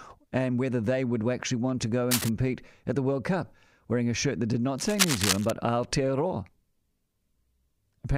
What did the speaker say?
and whether they would actually want to go and compete at the World Cup wearing a shirt that did not say New Zealand but Aotearoa.